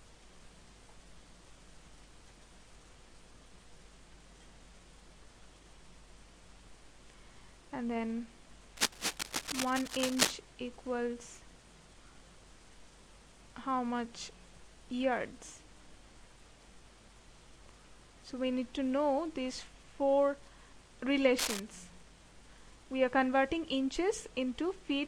and then 1 inch equals how much yards so we need to know these four relations we are converting inches into feet